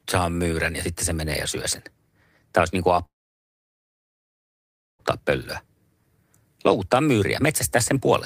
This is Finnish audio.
saa myyrän ja sitten se menee ja syö sen. Tämä olisi niin kuin apu, auttaa pöllöä. Loukuttaa myyriä, metsästää sen puolestaan